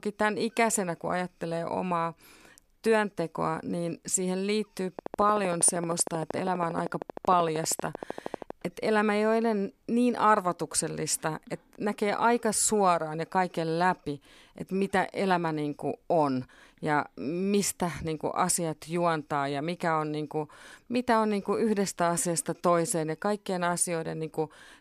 toki tämän ikäisenä, kun ajattelee omaa työntekoa, niin siihen liittyy paljon semmoista, että elämä on aika paljasta. Että elämä ei ole ennen niin arvotuksellista, että näkee aika suoraan ja kaiken läpi, että mitä elämä niin kuin on ja mistä niin kuin, asiat juontaa ja mikä on, niin kuin, mitä on niin kuin, yhdestä asiasta toiseen ja kaikkien asioiden niin kuin,